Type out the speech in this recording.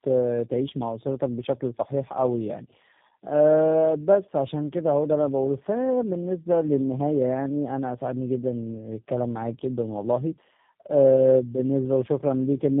ت- تعيش مع أسرتك بشكل صحيح أوي يعني آه، بس عشان كده هو ده اللي أنا بقوله فبالنسبة للنهاية يعني أنا أسعدني جدا الكلام معاك جدا والله آه، بالنسبة وشكرا ليك ان